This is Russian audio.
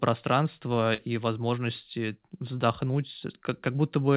пространства и возможности вздохнуть, как, как будто бы